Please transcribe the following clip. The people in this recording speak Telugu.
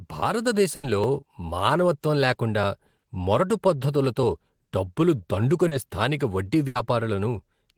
భారతదేశంలో మానవత్వం లేకుండా మొరటు పద్ధతులతో డబ్బులు దండుకునే స్థానిక వడ్డీ వ్యాపారులను